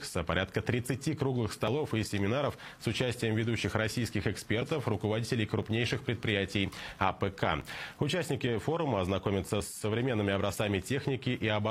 порядка 30 круглых столов и семинаров с участием ведущих российских экспертов, руководителей крупнейших предприятий предприятий АПК. Участники форума ознакомятся с современными образцами техники и